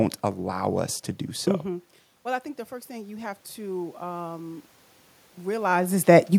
won't allow us to do so. Mm-hmm. Well, I think the first thing you have to um, realize is that you